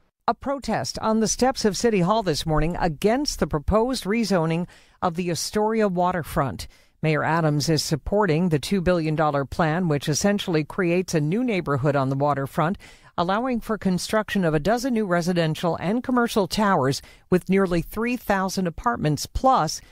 a protest on the steps of City Hall this morning against the proposed rezoning of the Astoria waterfront. Mayor Adams is supporting the $2 billion plan, which essentially creates a new neighborhood on the waterfront, allowing for construction of a dozen new residential and commercial towers with nearly 3,000 apartments, plus